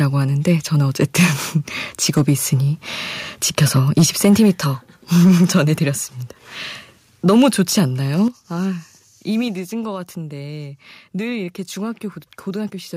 하는데 저는 어쨌든 직업이 있으니 지켜서 20cm 전해드렸습니다. 너무 좋지 않나요? 아, 이미 늦은 것 같은데 늘 이렇게 중학교 고등학교 시절이